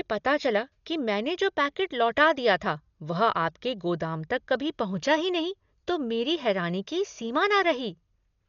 पता चला कि मैंने जो पैकेट लौटा दिया था, वह आपके गोदाम तक कभी पहुंचा ही नहीं, तो मेरी हैरानी की सीमा न रही।